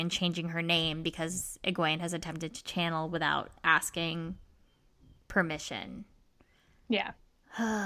and changing her name because Egwene has attempted to channel without asking permission. Yeah.